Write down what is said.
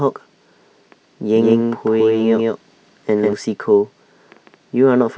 Hock Yeng Pway Ngon and Lucy Koh YOU Are not